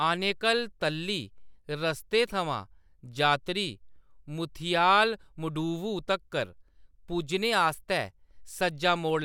आनेकल-तल्ली रस्ते थमां, जात्तरी मुथियालमडुवु तक्कर पुज्जने आस्तै सज्जा मोड़